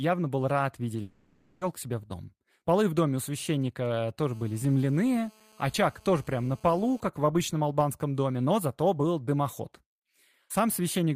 явно был рад видеть к себе в дом. Полы в доме у священника тоже были земляные, очаг тоже прям на полу, как в обычном албанском доме, но зато был дымоход. Сам священник